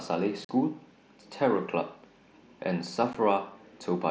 Salle School Terror Club and SAFRA Toa